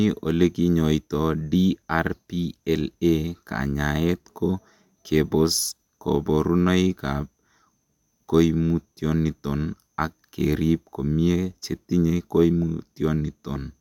olekinyoito DRPLA; kanyaet ko kebos koborunoikab koimutioniton ak kerib komie chetinye koimutioniton.